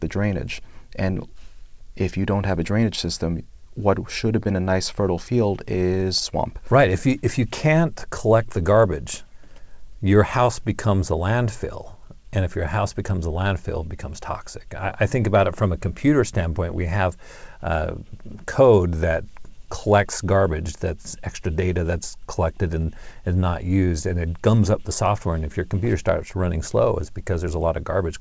the drainage. And if you don't have a drainage system, what should have been a nice fertile field is swamp. Right. If you if you can't collect the garbage, your house becomes a landfill. And if your house becomes a landfill, it becomes toxic. I, I think about it from a computer standpoint. We have uh, code that collects garbage that's extra data that's collected and is not used and it gums up the software and if your computer starts running slow it's because there's a lot of garbage